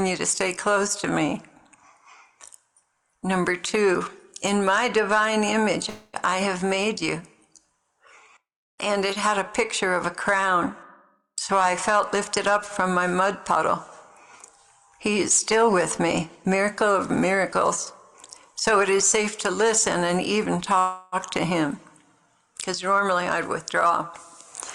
to stay close to me. Number two, in my divine image I have made you. And it had a picture of a crown, so I felt lifted up from my mud puddle. He is still with me, miracle of miracles. So it is safe to listen and even talk to him, because normally I'd withdraw.